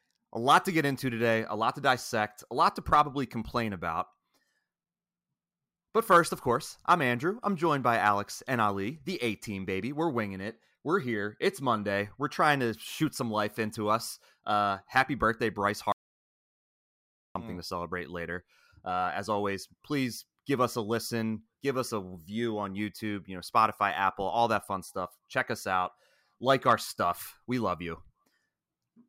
A lot to get into today, a lot to dissect, a lot to probably complain about. But first, of course, I'm Andrew. I'm joined by Alex and Ali, the A team, baby. We're winging it. We're here. It's Monday. We're trying to shoot some life into us. Uh, happy birthday, Bryce something mm. to celebrate later. Uh, as always, please give us a listen, give us a view on YouTube, you know, Spotify, Apple, all that fun stuff. Check us out. Like our stuff. We love you.